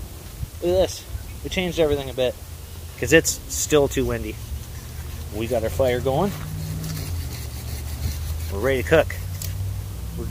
at this. We changed everything a bit because it's still too windy. We got our fire going. We're ready to cook. We're